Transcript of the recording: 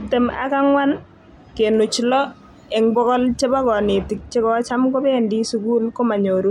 tiptem ak ang'wan kenuch lo eng bokol chebo konetik che kocham kobendi sukul komanyoru